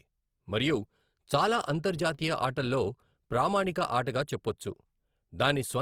మరియు చాలా అంతర్జాతీయ అట్టల్లో ప్రామాణిక ఆటగా చెపొచ్చు . దాని